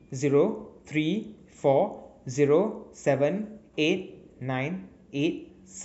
zero three four seven eight nine eight